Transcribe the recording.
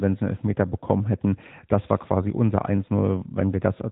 wenn sie einen Elfmeter bekommen hätten. Das war quasi unser 1-0. Wenn wir das